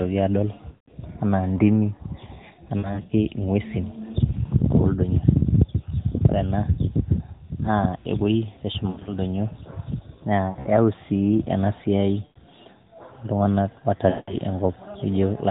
eitoki adol anaa intimi, anaa ingwesi oldonyo. ore ena naa epuoi te shumata ildonyo, eyau sii ena siai watalii enkop loijo